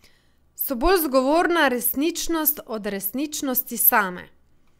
So bolj zgovorna resničnost od resničnosti same.